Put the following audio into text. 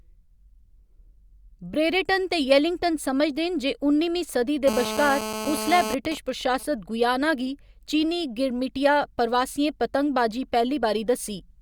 Brereton ते येलिंगटन समझदे न जे उन्निमीं सदी दे बश्कार उसलै ब्रिटिश प्रशासित गुयाना गी चीनी गिरमिटिया प्रवासियें पतंगबाजी पैह्‌ली बारी दस्सी।